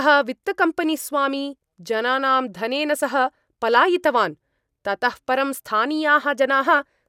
वित्तकम्पेनीस्वामी जनानां धनेन सह पलायितवान्, ततः परं स्थानीयाः जनाः